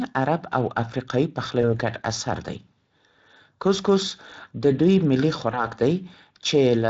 عرب او افریقایي پخليو ګډ اثر دی. «کوسکوس» د دوی ملي خوراک دی، چې له